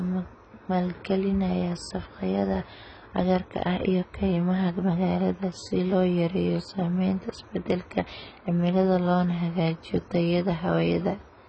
maalgelinaya saqafyada cagaarka ah iyo kaymaha magaalada si loo yareeyo saameynta isbeddelka cimilada loona hagaajiyo tayada hawada.